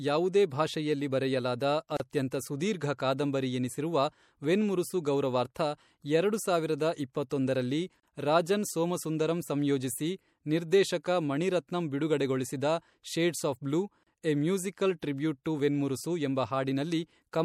ಯಾವುದೇ ಭಾಷೆಯಲ್ಲಿ ಬರೆಯಲಾದ ಅತ್ಯಂತ ಸುದೀರ್ಘ ಕಾದಂಬರಿಯೆನಿಸಿರುವ ವೆನ್ಮುರಸು ಗೌರವಾರ್ಥ, ಎರಡು ಸಾವಿರದ ಇಪ್ಪತ್ತೊಂದರಲ್ಲಿ, ರಾಜನ್ ಸೋಮಸುಂದರಂ ಸಂಯೋಜಿಸಿ, ನಿರ್ದೇಶಕ ಮಣಿರತ್ನಂ ಬಿಡುಗಡೆಗೊಳಿಸಿದ , shades of blue, a musical tribute to Venmurasu, ಎಂಬ ಹಾಡಿನಲ್ಲಿ